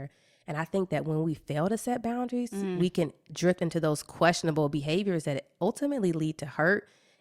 And I think that when we fail to set boundaries, mm. we can drift into those questionable behaviors that ultimately lead to hurt